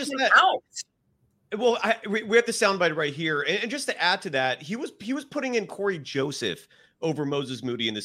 just that. Out. Well, I, we, have the soundbite right here, and, and, just to add to that, he was he was putting in Cory Joseph over Moses Moody in this